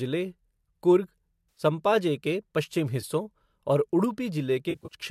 जिले, कुर्ग संपाजे के पश्चिमी हिस्सों और उडुपी जिले के कुछ